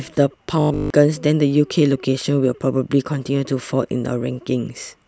if the pound weakens then the U K locations will probably continue to fall in our rankings